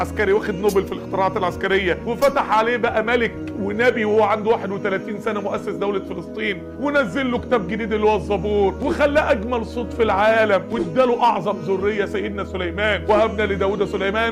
عسكري واخد نوبل في الاختراعات العسكريه وفتح عليه بقى ملك ونبي وهو عنده 31 سنه مؤسس دوله فلسطين ونزل له كتاب جديد اللي هو الزبور خلى اجمل صوت في العالم واداله اعظم ذريه سيدنا سليمان وهبنا لداود سليمان